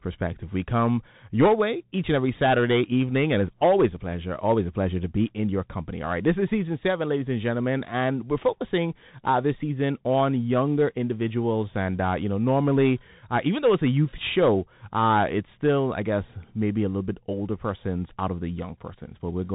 Perspective. We come your way each and every Saturday evening, and it's always a pleasure, always a pleasure to be in your company. All right, this is season seven, ladies and gentlemen, and we're focusing uh, this season on younger individuals. And, uh, you know, normally, uh, even though it's a youth show, uh, it's still, I guess, maybe a little bit older persons out of the young persons, but we're